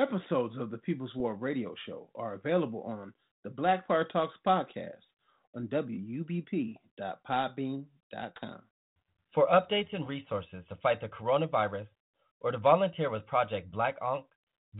Episodes of the People's War radio show are available on the Black Power Talks podcast on WUBP.podbean.com. For updates and resources to fight the coronavirus or to volunteer with Project Black Onk,